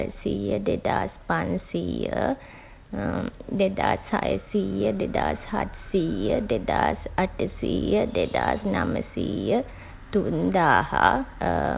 හාරසීය, දෙදාස් පන්සීය, දෙදාස් හයසීය, දෙදාස් හත්සීය, දෙදාස් අටසීය, දෙදාස් නමසීය, තුන් දාහ,